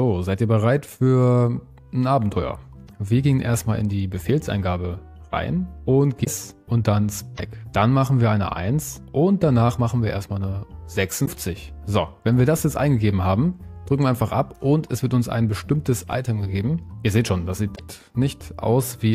So, seid ihr bereit für ein Abenteuer? Wir gehen erstmal in die Befehlseingabe rein und s und dann spawn egg. Dann machen wir eine 1 und danach machen wir erstmal eine 56. So, wenn wir das jetzt eingegeben haben, drücken wir einfach ab und es wird uns ein bestimmtes Item gegeben. Ihr seht schon, das sieht echt nicht aus wie